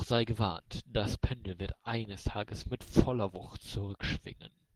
sei gewarnt, das Pendel wird eines Tages mit voller Wucht zurückschwingen!